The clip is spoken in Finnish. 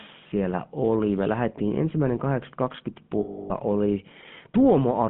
siellä oli. Me lähdettiin ensimmäinen 8.20 puolella oli Tuomo Aro,